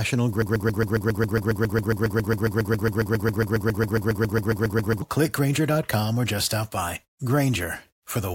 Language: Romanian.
grade clickgranger.com or just stop by. Granger for the